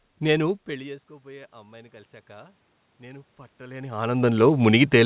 నేను పెళ్లి చేసుకోబోయే అమ్మాయిని కలిశాక నేను పట్టలేని ఆనందంలో మునిగితేలాను.